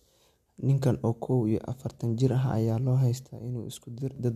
Ninkan oo koow iyo afaartan jir ah ayaa loo haystaa inuu iskudir